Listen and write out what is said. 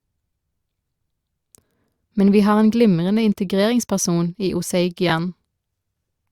Men vi har en glimrende integreringsperson i Osei Gyan.